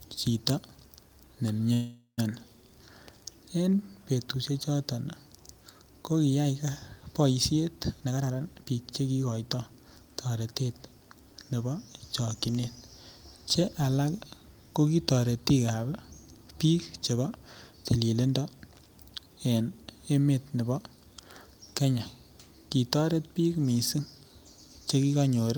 chito ne mioni en betusiechoto ko kiyai boisiet nekaran bik Che kigotoi toretet nebo chokyinet Che alak ko ki toretik ab bikap tililindo en emet nebo Kenya kitoret bik kot mising Che ki kanyor